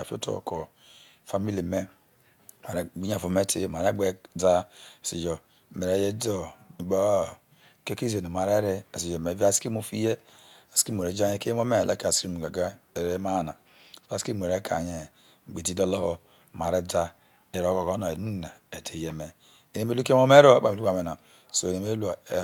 fiho otoke family me gbe iniavo mete ma re gbe da e sejo mere jede epao ikeki zeno mare re gbe ice cream fihie ice cream re jare krme emo me a like ice cream gaga eno emahana ice cream mere ghogho nene ho edeye me ere mere ro ke emo mere epano me biru onana so eremere ru